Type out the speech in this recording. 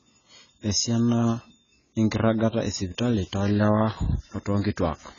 esiana enkiragata esipitali toolewa o toonkituaak